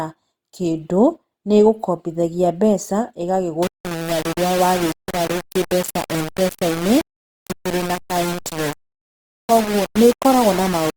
kĩndũ. Nĩ ĩgũkombithagia mbeca ĩgagĩgũtinia rĩrĩa wagĩkĩra mbeca rĩngĩ M-pesa-inĩ cikĩrĩ na ka interest. Koguo nĩ ĩkoragwo na maũndũ